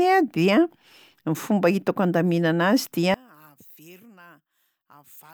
a dia: ny fomba hitako handaminana azy dia averina avalona